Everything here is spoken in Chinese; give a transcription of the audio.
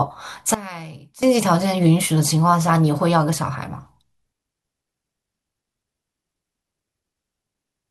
在经济条件允许的情况下，你会要个小孩吗？